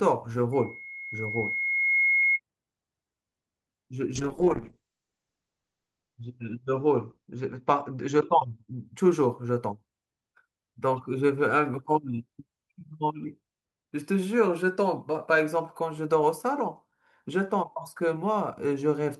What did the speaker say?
dors, je roule. Je roule. Je, je roule. Je, je roule, je, par- je tombe, toujours je tombe. Donc, je veux un grand lit. Grand lit. Je te jure, je tombe. Par par exemple, quand je dors au salon, je tombe parce que moi, euh, je rêve